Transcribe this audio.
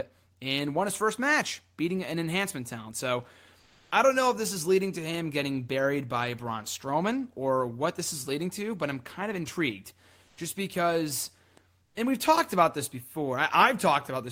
and won his first match, beating an enhancement talent. So I don't know if this is leading to him getting buried by Braun Strowman or what this is leading to, but I'm kind of intrigued just because. And we've talked about this before. I, have talked about this